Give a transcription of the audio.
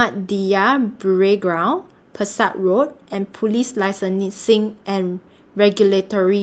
Ahmadiyya Burial Ground Pesek Road and Police Licensing and Regulatory